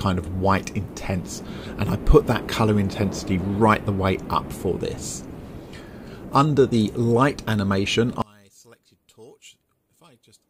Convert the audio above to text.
kind of white intense. And I put that color intensity right the way up for this. Under the light animation, I selected torch. If I just